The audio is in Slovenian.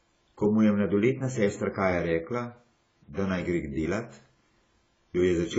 Ko mu je mladoletna sestra Kaja rekla, da naj gre delat, jo je začel